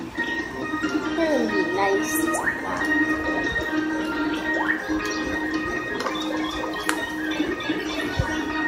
That would be nice.